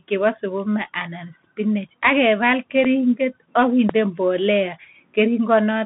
chebo sukuma anan spinach ak kepal keriget ak kinde mbolea keringenotok